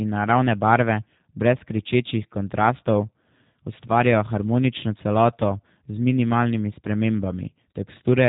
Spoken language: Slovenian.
in naravne barve brez kričečih kontrastov ustvarjajo harmonično celoto z minimalnimi spremembami teksture